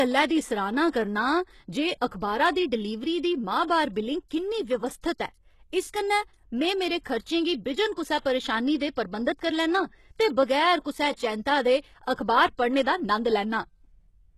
गल्ला दी सराह्ना करना आं जे अखबारा दी डलीवरी दी माह्बार बिलिंग किन्नी व्यवस्थत ऐ। इस कन्नै में मेरे खर्चें गी बिजन कुसै परेशानी दे प्रबंधत करी लैन्नां ते बगैर कुसै चिंता दे अखबार पढ़ने दा नंद लैन्नां।